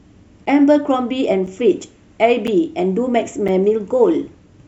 Abercrombie and Fitch Aibi and Dumex Mamil Gold